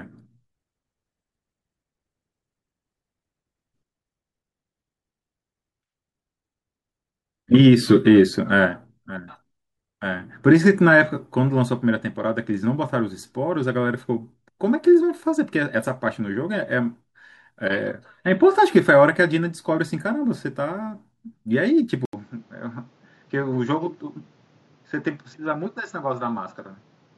É. Isso, isso, é. É. Por isso que na época, quando lançou a primeira temporada, que eles não botaram os esporos, a galera ficou, como é que eles vão fazer? Porque essa parte no jogo é, é, é, é importante, que foi a hora que a Dina descobre assim, caramba, você tá. E aí, tipo, é, que o jogo, tu- você tem, precisa muito desse negócio da máscara, né?